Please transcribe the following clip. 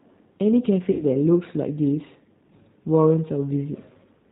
any Cafe that looks like this warrants A visit